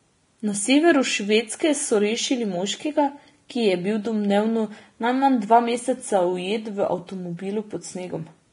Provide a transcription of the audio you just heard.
Na severu Švedske so rešili moškega, ki je bil domnevno najmanj dva meseca ujet v avtomobilu pod snegom.